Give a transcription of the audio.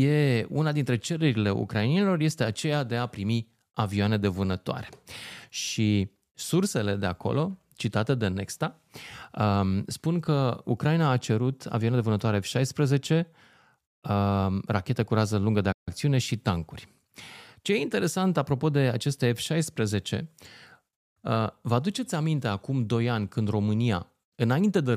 e una dintre cererile ucrainilor este aceea de a primi avioane de vânătoare. Și sursele de acolo citată de Nexta, um, spun că Ucraina a cerut avioane de vânătoare F-16, um, rachete cu rază lungă de acțiune și tancuri. Ce e interesant apropo de aceste F-16, uh, vă aduceți aminte acum 2 ani când România înainte de